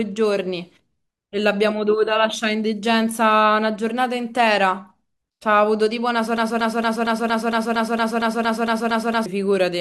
giorni e l'abbiamo dovuta lasciare in degenza una giornata intera. C'ha avuto tipo una sorta figurati.